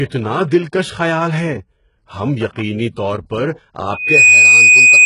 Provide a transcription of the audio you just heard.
کتنا دلکش خیال ہے! ہم یقینی طور پر آپ کے حیران کن